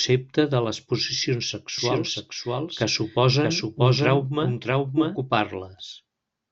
concepte de les posicions sexuals que suposen un trauma ocupar-les.